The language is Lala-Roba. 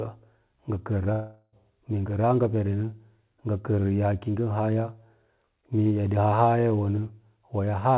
number two kɚr mee ra ngɚ peɗe nɚ, ngɚ kɚr yaa ki yi ngɚ haa ya, mee eɗ am haa hanya yi wonɚ, wo yi baa,